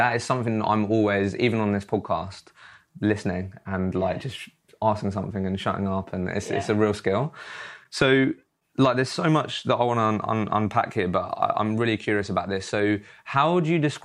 at. is something I'm always, even on this podcast, listening and like yeah. just asking something and shutting up. And it's, yeah. it's a real skill. So like there's so much that I want to un- un- unpack here, but I- am really curious about this. So, how would you describe